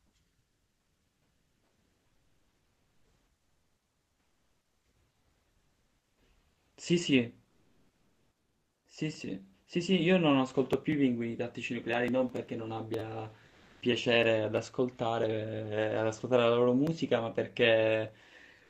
Sì, sì, sì, sì. Sì, sì, io non ascolto più i Pinguini Tattici Nucleari, non perché non abbia piacere ad ascoltare, eh, ad ascoltare la loro musica, ma perché